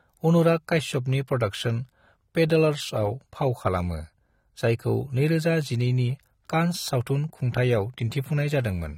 अनुराग काश्यपनि production Peddlers आव फाव खालामो, जायखौ 2012 नि कान्स सावथुन खुंथाइयाव दिन्थिफुंनाय जादोंमोन।